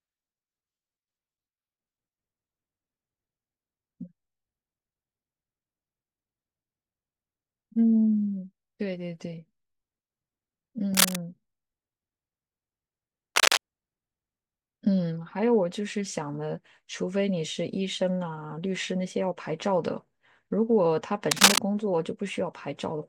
嗯，对对对，嗯。嗯，还有我就是想的，除非你是医生啊、律师那些要牌照的，如果他本身的工作就不需要牌照的